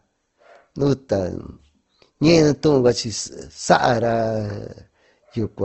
uta ñiy y yo tuú cuachi saara yucua